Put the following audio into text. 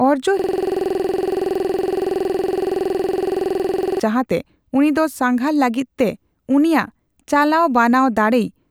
ᱚᱨᱡᱚ ᱡᱟᱦᱟᱛᱮ ᱩᱱᱤ ᱫᱚ ᱥᱟᱝᱜᱷᱟᱨ ᱞᱟᱹᱜᱤᱛ ᱛᱮ ᱩᱱᱤᱭᱟᱜ ᱪᱟᱞᱟᱣ ᱵᱟᱱᱟᱣ ᱫᱟᱲᱮᱭ